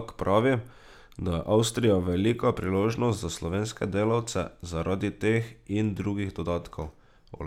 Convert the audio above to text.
pravi, da je Avstrija velika priložnost za slovenske delavce zaradi teh in drugih dodatkov,